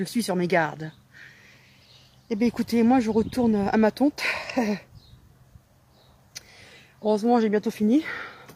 suis sur mes gardes. Eh bien écoutez, moi je retourne à ma tonte. Heureusement, j'ai bientôt fini.